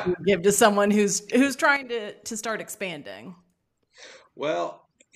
advice you would give to someone who's who's trying to to start expanding. Well,